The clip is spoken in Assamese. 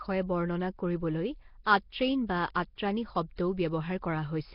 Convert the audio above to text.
বিষয়ে বৰ্ণনা কৰিবলৈ 'আট্ৰেইন' বা 'আত্ৰানী' শব্দও ব্যৱহাৰ কৰা হৈছে।